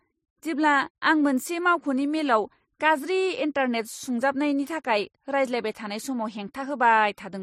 जेब्ला आं मोनसे मावख'नि मेलाव गाज्रि इन्टारनेट सुंजाबनायनि थाखाय रायज्लायबाय थानाय समाव हेंथा होबाय थादोंमोन।